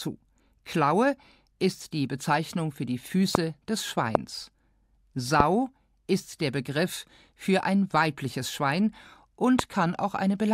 zu. Klaue ist die Bezeichnung für die Füße des Schweins. Sau ist der Begriff für ein weibliches Schwein und kann auch eine